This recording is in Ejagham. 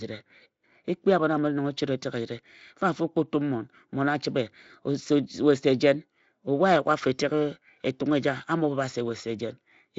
ejire fanfa o kpo tum mmon, mmon a chibhe we se jen? Ebhu a yugha afo Etung eja a mo bob wa we se jen. E